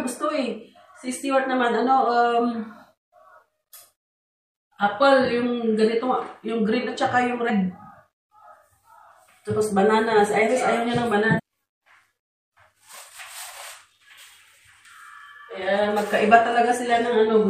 ng gusto eh. Si Stewart naman, ano, um, apple, yung ganito, yung green at saka yung red. Tapos banana. Si Iris ayaw niya ng banana. Kaya magkaiba talaga sila ng ano